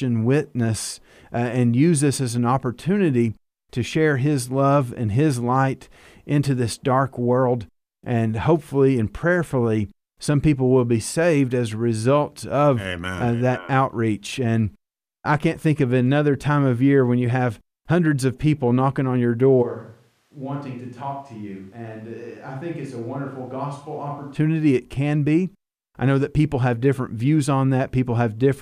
witness uh, and use this as an opportunity to share His love and His light into this dark world. And hopefully and prayerfully, some people will be saved as a result of uh, that outreach. And I can't think of another time of year when you have hundreds of people knocking on your door wanting to talk to you. And uh, I think it's a wonderful gospel opportunity. It can be. I know that people have different views on that, people have different